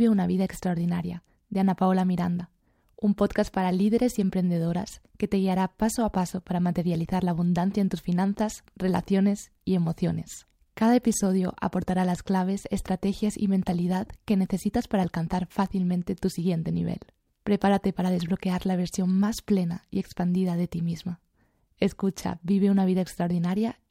una vida extraordinaria de Ana Paula Miranda, un podcast para líderes y emprendedoras que te guiará paso a paso para materializar la abundancia en tus finanzas, relaciones y emociones. Cada episodio aportará las claves, estrategias y mentalidad que necesitas para alcanzar fácilmente tu siguiente nivel. Prepárate para desbloquear la versión más plena y expandida de ti misma. Escucha Vive una vida extraordinaria